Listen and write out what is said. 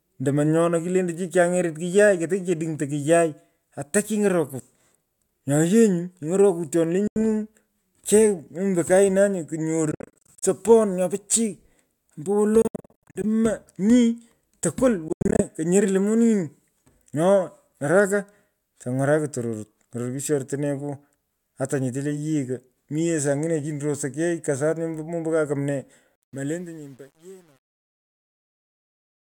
Ondo monyona kulenda chi kiangerit kiyai koto kikedung’to kiyai ata kiny’orokut. nyo yee nyuu king’orokutyoni le nyeng’u choigh mombo kainanyi kunyoru sopon nyo pichiy. ombowolo ndomo tukwul wono konyorilei monungng’ini nyo ny’araka taku ng’arakin tororot. ny’orok artineku ata nyete le yighe. Mi ye saangine chini rosoy kei kassat mombo ka kumnee. molente